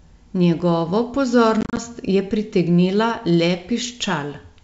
Njegovo pozornost je pritegnila le piščal.